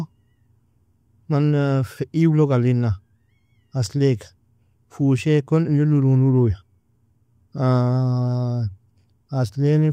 man iuulog alin'an, aslayga, fushaekon inghirr nulu nuluya, aslayllin,